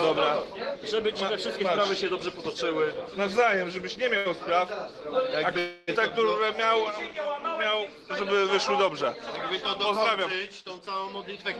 Dobra. Żeby ci te wszystkie Masz. sprawy się dobrze potoczyły. Nawzajem, żebyś nie miał spraw, a te, które miał, miał, żeby wyszły dobrze. Jakby to Pozdrawiam. tą całą modlitwę,